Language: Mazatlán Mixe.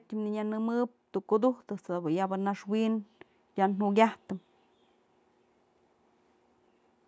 nënyënëmëp tukudujtë ëjt's dayaba naxwin ya jukyajtëm.